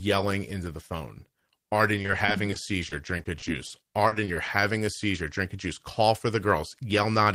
yelling into the phone. Arden, you're having a seizure, drink a juice. Arden, you're having a seizure, drink a juice. Call for the girls, yell Nadia's